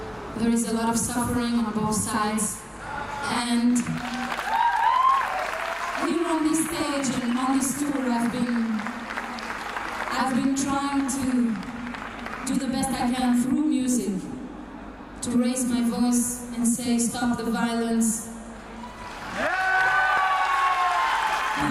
There is a lot of suffering on both sides and here on this stage and on this tour I've been I've been trying to do the best I can through music to raise my voice and say stop the violence,